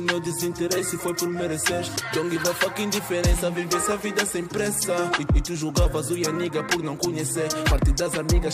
meu desinteresse foi por merecer. Don't give a fucking indiferença, vive essa vida sem pressa. E, e tu julgavas o Yaniga por não conhecer. Parte das amigas